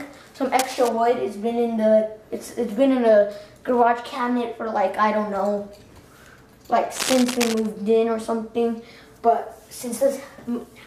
some extra wood. It's been in the, it's, it's been in a garage cabinet for like, I don't know, like since we moved in or something. But since this